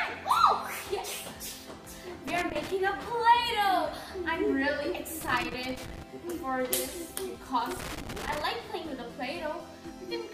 Oh, yes! We are making a Play-Doh! I'm really excited for this because I like playing with the Play-Doh. You can